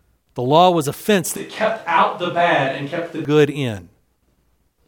The law was a fence that kept out the bad and kept the good in